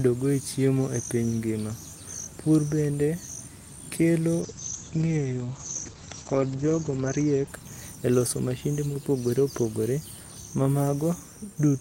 chiemo e piny ngima. Pur bende kelo ng'eyo kod jogo mariek eloso masinde mopogore opogore ma mago duto